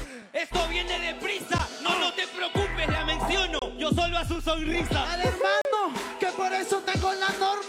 Esto viene de prisa, no, no te preocupes, la menciono, yo solo a su sonrisa. Al hermano, que por eso tengo la norma,